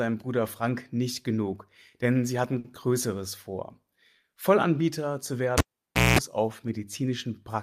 seinem Bruder Frank nicht genug, denn sie hatten Größeres vor. Vollanbieter zu werden auf medizinischen